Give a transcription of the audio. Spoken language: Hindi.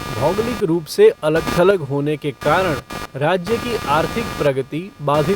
भौगोलिक रूप से अलग थलग होने के कारण राज्य की आर्थिक प्रगति बाधित